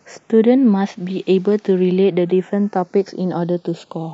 students must be able to relate the different topics in order to score